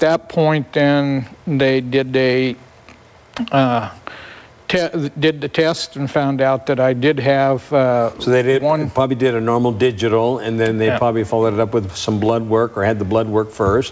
that point, then they did a uh, did the test and found out that I did have uh, So they did, one... probably did a normal digital, and then they yeah. probably followed it up with some blood work or had the blood work first.